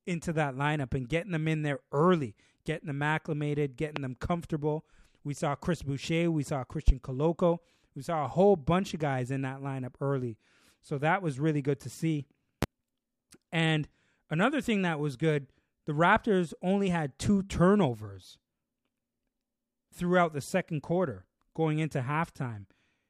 into that lineup and getting them in there early, getting them acclimated, getting them comfortable. We saw Chris Boucher, we saw Christian Koloko, we saw a whole bunch of guys in that lineup early. So that was really good to see. And another thing that was good the Raptors only had two turnovers throughout the second quarter going into halftime